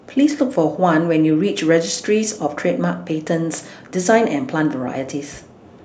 Please Look For Juan when YOU REACH Registries of Trademarks Patents Designs and Plant Varieties